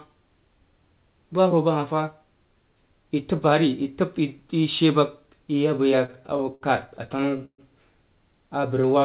baharhwo bahah fa i təb ba ri itəbi ishe bəg i bəg yak a tanu abəg rəg wab